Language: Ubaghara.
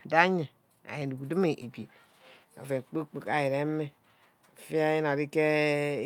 gaj́e ari înuk înem-înem enibít oven kpor-kpork ari rem'me, effia înorî